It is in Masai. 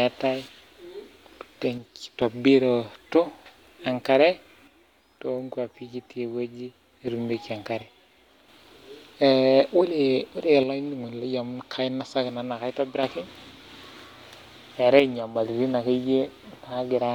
eatae te nkitobiraroto enkare too nkuapi nekiti ewueji nitumieki enkare, ore olainining'oni lai amu kainosaki nai naa keitobiraki, eatae inyamaliritin ake iyie naigira